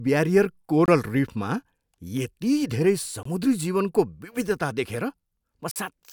barrier coral रिफमा यति धेरै समुद्री जीवनको विविधता देखेर म साँच्चै